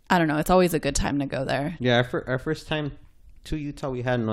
I don't know. It's always a good time to go there. Yeah, our, fir- our first time to Utah, we had no